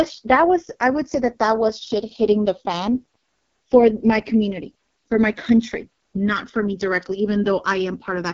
was that was I would say that that was shit hitting the fan for my community, for my country, not for me directly even though I am part of that